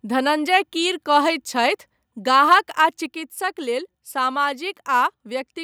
धनञ्जय कीर कहैत छथि, 'गाहक आ चिकित्सक लेल सामाजिक आ व्यक्तिगत